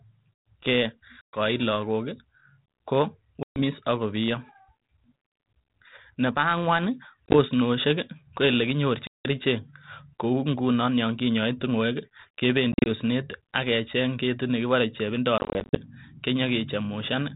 koit lokok kwomis akobiyo, nebo angwan ko osnosiek i ko elekinyorchin kerichek kou ng'unon yon kinyoe ting'oek i kebendi osnet akejeng kit nekibore chebindorwet kinyokichemushan